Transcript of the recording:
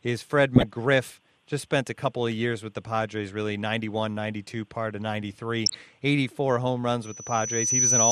is Fred McGriff just spent a couple of years with the Padres, really 91, 92, part of 93, 84 home runs with the Padres. He was an all